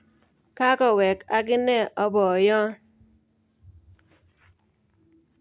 Kakowek akinee aboyon